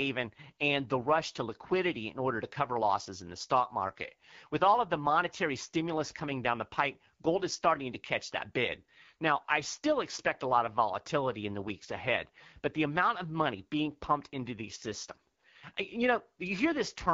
haven and the rush to liquidity in order to cover losses in the stock market. With all of the monetary stimulus coming down the pike, gold is starting to catch that bid. Now, I still expect a lot of volatility in the weeks ahead, but the amount of money being pumped into the system you know, you hear this term